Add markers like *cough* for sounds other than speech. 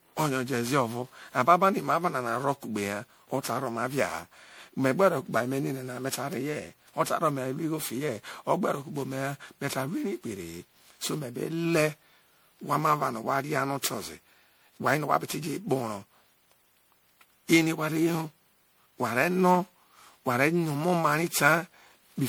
oye o̱jẹ ze ovo ababo nọ imara nana aro kugbe ha ota ro mariaha *hesitation* mẹ gbe rowo kugbe aye mẹ nine̱ na ha me ta reyẹ he̱ igho fi yẹhe ogbe ro kugbe ome hia ine ta ru ete gbere he so mẹ be le wha ma ra no̱ wha ria no otọ ze wai no wa be ti je kpo oro̱ *hesitation* eri wa re yo wa rẹ nọ.